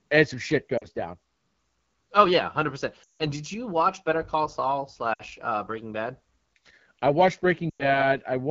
and some shit goes down. Oh yeah, hundred percent. And did you watch Better Call Saul slash uh, Breaking Bad? I watched Breaking Bad. I